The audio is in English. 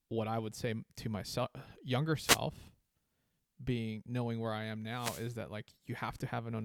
what I would say to myself younger self being knowing where I am now is that like you have to have an